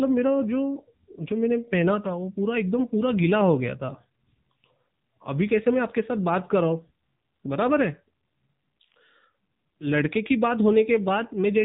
मेरा जो जो मैंने पहना था वो पूरा एकदम पूरा गीला हो गया था अभी कैसे मैं आपके साथ बात कर रहा हूँ बराबर है लड़के की बात होने के बाद मैं जैसे